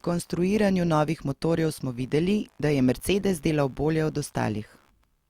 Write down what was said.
konstruiranju novih motorjev smo videli, da je Mercedes delal bolje od ostalih.